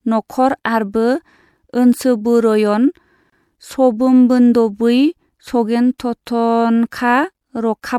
नखर आरबो ओन्सबोरयन सबोमबोन्दबै सगेनथथनखा